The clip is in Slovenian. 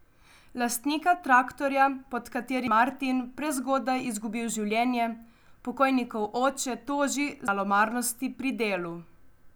Lastnika traktorja, pod katerim Martin prezgodaj izgubil življenje, pokojnikov oče toži malomarnosti pri delu.